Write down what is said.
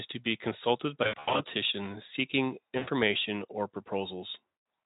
to be consulted by politicians seeking information or proposals.